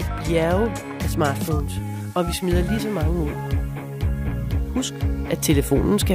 bjerge af smartphones, og vi smider lige så mange ud. Husk, at telefonen skal